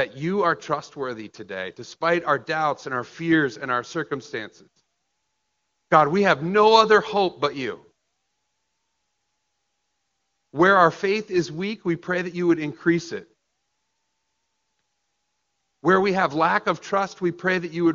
that you are trustworthy today, despite our doubts and our fears and our circumstances. God, we have no other hope but you. Where our faith is weak, we pray that you would increase it. Where we have lack of trust, we pray that you would